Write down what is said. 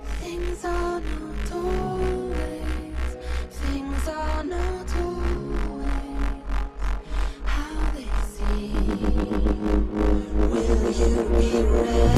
things are not always, things are not always how they seem. Will you be?